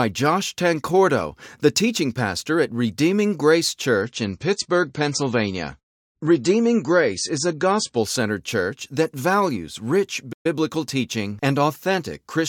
Josh Tancordo, the teaching pastor at Redeeming Grace Church in Pittsburgh, Pennsylvania. Redeeming Grace is a gospel centered church that values rich biblical teaching and authentic Christian